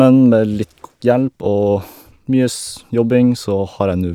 Men med litt go hjelp og mye s jobbing så har jeg nå